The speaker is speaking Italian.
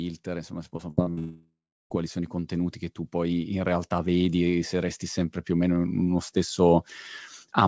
filter, insomma si possono fare mille quali sono i contenuti che tu poi in realtà vedi se resti sempre più o meno in uno stesso